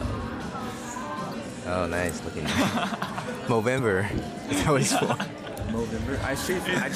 oh, nice looking. Movember. it's for? Movember. I shaved. I